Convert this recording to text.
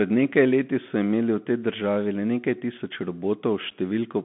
pred nekaj leti so imeli v tej državi le nekaj tisoč robotov, s številko